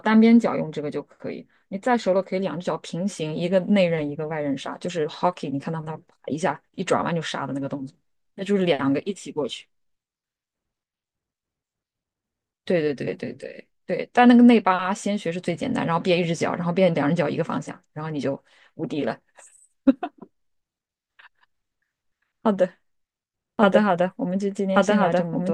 单边脚用这个就可以。你再熟了可以两只脚平行，一个内刃一个外刃刹，就是 hockey，你看到那啪一下一转弯就刹的那个动作，那就是两个一起过去。对对对对对对，但那个内八先学是最简单，然后变一只脚，然后变两只脚一个方向，然后你就无敌了。好的，好的，好的，我们就今天先聊这么多，